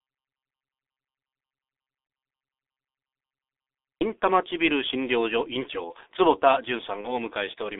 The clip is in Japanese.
新田町ビル診療所院長坪田淳さんお迎えしており